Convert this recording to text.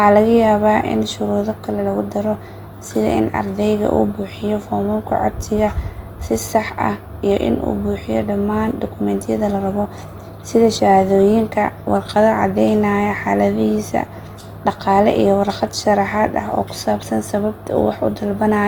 ukun tiro badan, kenyejiga ayaa noqon kara doorasho wanaagsan. Laakiin guud ahaan, marka la fiiriyo dhinaca faa’iidada dhaqaalaha iyo wareegga degdegga ah, broiler-ka ayaa